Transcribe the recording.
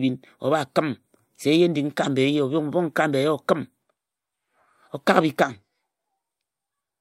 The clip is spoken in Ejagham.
ebhin o bha kǝm se eye n dik nkambe o bhong nkambe eya o kǝm o kak bikang